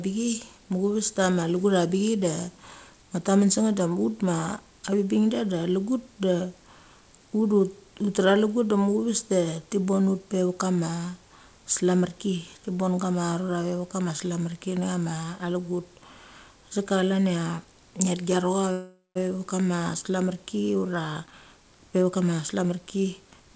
bik mucheves da chama lugut ava bik da cha tamon sanget da ut ma a ving bingda da a lugut da ut tatha lugut da muchaves da thi bung ut pe ve kama slamarki. Thi bon gama a rura ve vat kama slamarki nacha ma lugut. Sik ka chalan cha ngat garacha ve vat kama slamarki ura pe vakama slamarki.